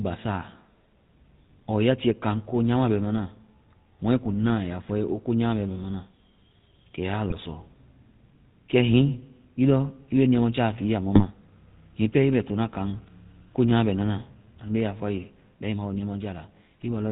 basa. ɔɔ ya tie kaŋ ko nyama bɛ mana, mɔɛ kuŋ na a ya fɔ ii ye o, ko nyama mɛ bɛ mana. Kɛ ya lɔ sɔ. Kɛ hiŋi ii lɔ ii be ndiamɔja fiiya mɔ ma, hiŋi pɛ ii bɛ to na kaŋ ko nyama bɛ mana, anu be a fɔa ii ye. bɛma ii ma wo ndiamɔja la. Ii wa lɔ